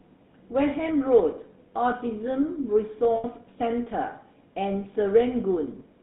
Wareham Road Autism Resource Centre and Serangoon